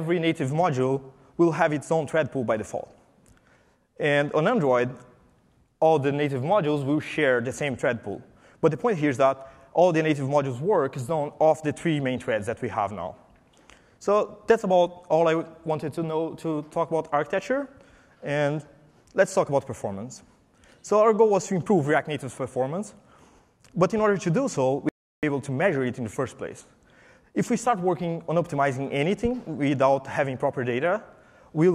every native module will have its own thread pool by default. And on Android, all the native modules will share the same thread pool. But the point here is that all the native modules work is done off the three main threads that we have now. So that's about all I wanted to know to talk about architecture. And let's talk about performance. So our goal was to improve React Native's performance. But in order to do so, we able to measure it in the first place. If we start working on optimizing anything without having proper data, we'll